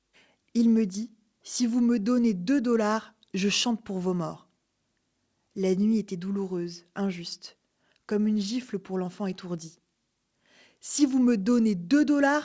Il me dit Si vous me donnez deux dollars, je chante pour vos morts. La nuit était douloureuse, injuste, comme une gifle pour l'enfant étourdi. Si vous me donnez deux dollars,